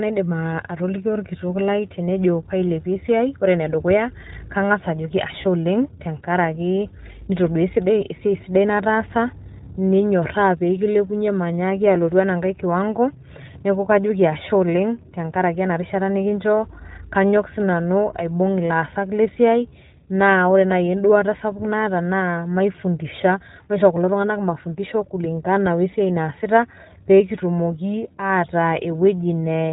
enadim atoliki orkitok lai tenejo kailepie esiai , ore ene dukuya kangas ajoki ashe oleng tenkaraki nitoduaa esiai sidai nataasa , ninyoraa pekilepunyie manyaaki alotu ena nkae kiwango , niaku kajoki ashe oleng , tenkaraki ena rishata nikinchoo . Kanyok sinanu aibung ilaasak le siai naa ore naji enduata sapuk naata naaa , maifundisha, maisho kulo tunganak mafundisho kulingana we esiai naasita peekitumoki ataa ewueji